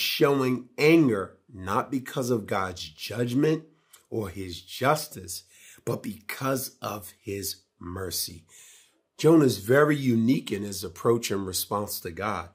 showing anger not because of God's judgment or his justice, but because of his mercy. Jonah is very unique in his approach and response to God.